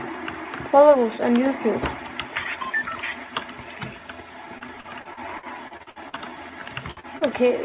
followers on YouTube. Okay,